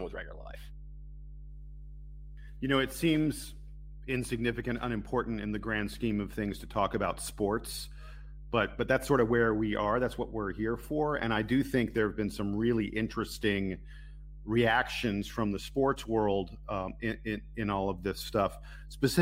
with regular life. You know, it seems insignificant, unimportant in the grand scheme of things to talk about sports, but but that's sort of where we are. That's what we're here for. And I do think there have been some really interesting reactions from the sports world um, in, in, in all of this stuff, specifically